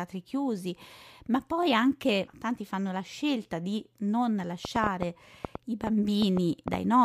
teatri chiusi, ma poi anche tanti fanno la scelta di non lasciare i bambini dai nonni,